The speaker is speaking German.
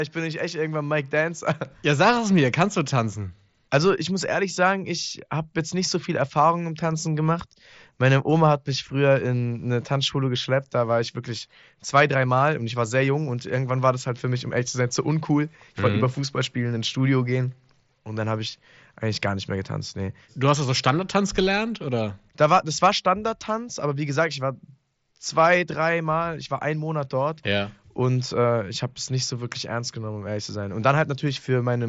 bin ich echt irgendwann Mike Dancer. Ja, sag es mir, kannst du tanzen? Also ich muss ehrlich sagen, ich habe jetzt nicht so viel Erfahrung im Tanzen gemacht. Meine Oma hat mich früher in eine Tanzschule geschleppt. Da war ich wirklich zwei, dreimal und ich war sehr jung und irgendwann war das halt für mich, um ehrlich zu sein, zu uncool. Ich wollte über mhm. Fußball spielen, ins Studio gehen. Und dann habe ich eigentlich gar nicht mehr getanzt, nee. Du hast also Standardtanz gelernt, oder? Da war, das war Standardtanz, aber wie gesagt, ich war zwei, dreimal, ich war einen Monat dort. Ja. Und äh, ich habe es nicht so wirklich ernst genommen, um ehrlich zu sein. Und dann halt natürlich für meine